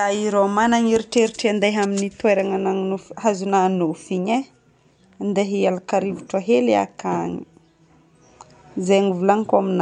Zaho io rô magnana eritreritry handeha amin'ny toerana nano- hazonao nofy igny e. Handeha hialaka rivotra hely akany. Izay no ivolagniko aminà